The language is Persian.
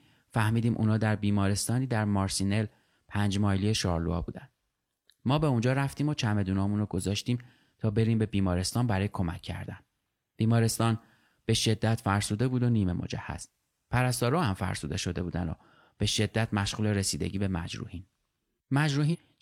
فهمیدیم اونا در بیمارستانی در مارسینل پنج مایلی شارلوا بودند ما به اونجا رفتیم و چمدونامون رو گذاشتیم تا بریم به بیمارستان برای کمک کردن بیمارستان به شدت فرسوده بود و نیمه مجهز پرستارا هم فرسوده شده بودن و به شدت مشغول رسیدگی به مجروحین مجروحین